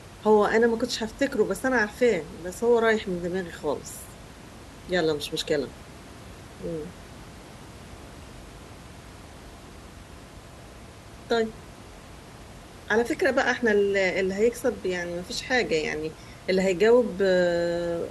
هو انا ما كنتش هفتكره بس انا عارفاه بس هو رايح من دماغي خالص يلا مش مشكلة مم. طيب على فكرة بقى احنا ال- اللي هيكسب يعني ما فيش حاجة يعني اللي هيجاوب آه،